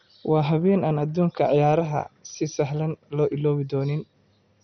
Waa habeen aan adduunka ciyaaraha si sahlan loo illoobi doonin.